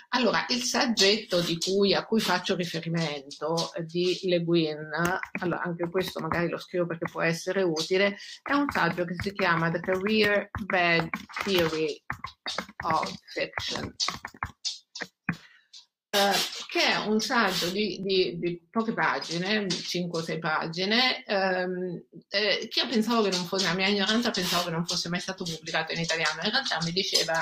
Allora, il saggetto cui, a cui faccio riferimento eh, di Le Guin, allora anche questo magari lo scrivo perché può essere utile, è un saggio che si chiama The Career Bad Theory of Fiction, Uh, che è un saggio di, di, di poche pagine, 5 o 6 pagine, um, eh, che io pensavo che non fosse, la mia ignoranza pensavo che non fosse mai stato pubblicato in italiano, in realtà mi diceva